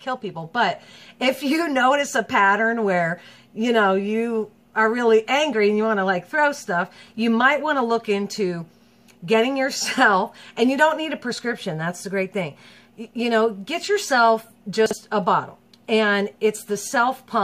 kill people. But if you notice a pattern where, you know, you are really angry and you want to like throw stuff, you might want to look into getting yourself, and you don't need a prescription. That's the great thing. You know, get yourself just a bottle. And it's the self